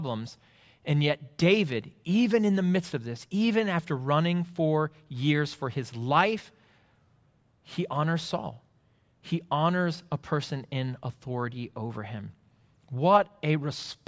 problems. And yet, David, even in the midst of this, even after running for years for his life, he honors Saul. He honors a person in authority over him. What a response